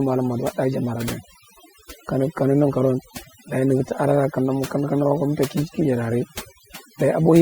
mo maduwa dari thah janma aduwa kanegh nakarawa dari thah janma aduwa kanegh naka rouwan daye neghinera adara kandara tah abohiya